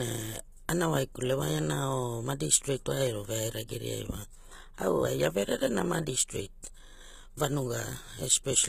ne ana waikule wai ana madistret or geriai wa au ai o vererena adistret vanuga especially